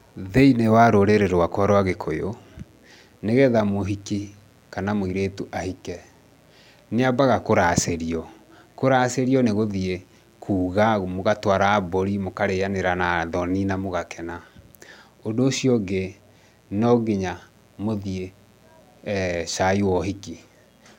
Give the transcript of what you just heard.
Thĩiniĩ wa rũrĩrĩ rwakwa rwa gĩkũyũ, nĩgetha mũhiki kana mũirĩtu ahike, nĩ ambaga kũracĩrio. Kũracĩrio nĩ gũthiĩ kuuga, mũgatwara mbũri, mũkarĩanĩra na athoni na mũgakena. Ũndũ ũcio ũngĩ, nonginya mũthiĩ eeh cai wa ũhiki.